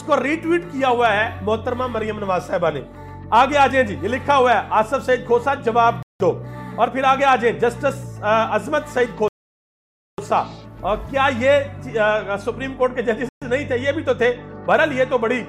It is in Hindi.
उसको रीट्वीट किया हुआ है मोहतरमा मरियम नवाज साहबा ने आगे आ जाए जी ये लिखा हुआ है आसफ सईद खोसा जवाब दो और फिर आगे आ जाए जस्टिस अजमत सईद खोसा और क्या ये सुप्रीम कोर्ट के जजेस नहीं थे ये भी तो थे बहरहाल ये तो बड़ी